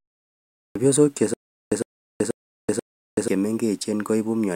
Chepyosok chemingechen koipu